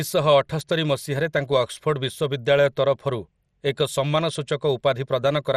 ଉଣେଇଶଶହଅଠସ୍ତରି ମସିହାରେ ତାଙ୍କୁ ଅକ୍ସଫୋର୍ଡ଼୍ ବିଶ୍ୱବିଦ୍ୟାଳୟ ତରଫରୁ ଏକ ସମ୍ମାନସୂଚକ ଉପାଧି ପ୍ରଦାନ